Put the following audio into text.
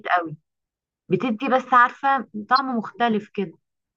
قوي بتدي بس عارفه طعم مختلف كده